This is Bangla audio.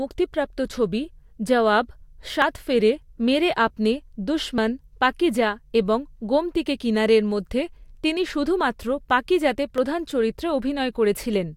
মুক্তিপ্রাপ্ত ছবি ‘জাওয়াব’, ‘সাত ফেরে’, ‘মেরে আপনে’, ‘দুশমন’, ‘পাকিজা’ এবং ‘গোমতী কে কিনারে’র মধ্যে তিনি শুধুমাত্র ‘পাকিজা’তে প্রধান চরিত্রে অভিনয় করেছিলেন।